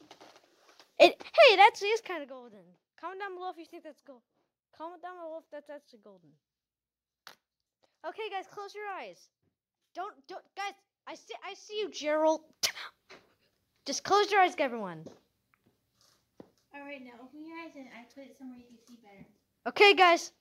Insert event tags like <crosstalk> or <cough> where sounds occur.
It. Hey, that is kind of golden. Comment down below if you think that's gold. Comment down below if that's actually golden. Okay, guys, close your eyes. Don't don't guys. I see I see you, Gerald. <laughs> Just close your eyes, everyone. All right, now open your eyes and I put it somewhere you can see better. Okay, guys.